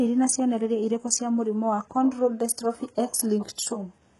na cionereria irĩkũ cia mũrimũ wa Cone rod dystrophy X linked 2?